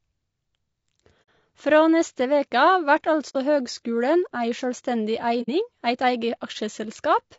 Frå neste veke av vert altså høgskulen ei sjølvstendig eining, eit eige aksjeselskap